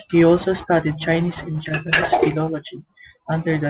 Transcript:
he also studied Chinese and Japanese philology under the